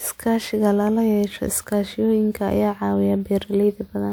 Iskaashiga lala yeesho iskaashatooyinka ayaa caawiya beeralay badan.